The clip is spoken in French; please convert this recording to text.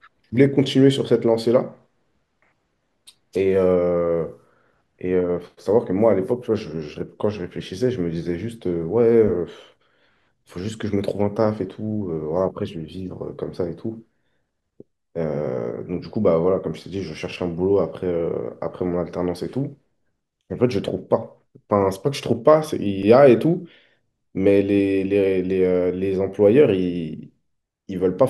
Je voulais continuer sur cette lancée-là. Et, euh, et euh, faut savoir que moi, à l'époque, tu vois, je- je- quand je réfléchissais, je me disais juste, euh, ouais, euh, faut juste que je me trouve un taf et tout. Euh, voilà, après, je vais vivre euh, comme ça et tout. Euh, donc, du coup, bah voilà, comme je t'ai dit, je cherche un boulot après, euh, après mon alternance et tout. En fait, je trouve pas. Enfin, c'est pas que je trouve pas, c'est- il y a et tout. Mais les, les, les, euh, les employeurs, ils ne veulent pas